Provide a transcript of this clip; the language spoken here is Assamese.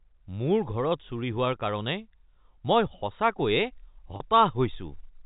মোৰ ঘৰত চুৰি হোৱাৰ কাৰণে মই সঁচাকৈয়ে হতাশ হৈছোঁ। (নাগৰিক)